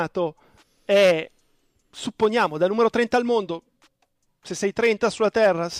è, supponiamo, da numero 30 al mondo, se sei 30 sulla terra, sei